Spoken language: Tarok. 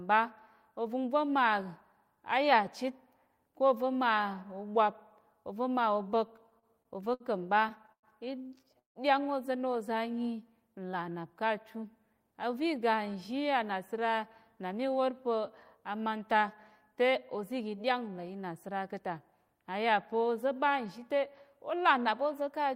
mɓa, ovəngva̱ mà á yà chit ká̱ ova̱ ma oɓwap ova̱ omà oba̱k ova̱ kà̱ mɓa. Í ɗyáng ôza̱ na oza̱ á nyi nlà nnap ká̱ achu, ova̱ i ga nzhi ànasəra na mí wór pa̱ amanta te ozi gi ɗyáng nlà inasəra ka̱ ta. Ayà pa̱ oza̱ ɓa nzhi te ó là nnap ôza ká̱